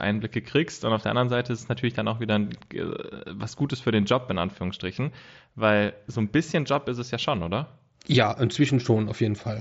kriegst. Und auf der anderen Seite ist es natürlich dann auch wieder ein, äh, was Gutes für den Job, in Anführungsstrichen. Weil so ein bisschen Job ist es ja schon, oder? Ja, inzwischen schon, auf jeden Fall.